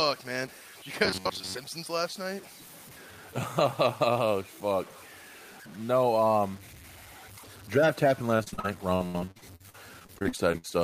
fuck, man. Did you guys watch The Simpsons last night? Oh fuck. No, um draft happened last night, round one. Pretty exciting